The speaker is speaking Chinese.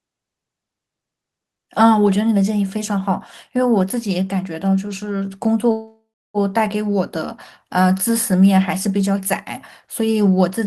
嗯，我觉得你的建议非常好，因为我自己也感觉到，就是工作带给我的呃知识面还是比较窄，所以我自